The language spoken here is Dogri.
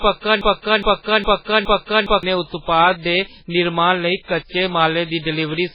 पक्का अपने उत्पाद दे निर्माण लेई कच्चे मालै दी डलीवरी